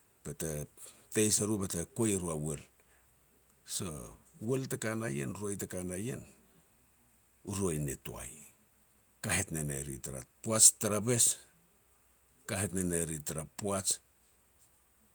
bete teis e ru bete kuai e ru a uel. So uel te ka na ien roi te ka na ien, u roi ni toai. Kahet nene ri tara poaj tara bes, kahet nene ri tara poaj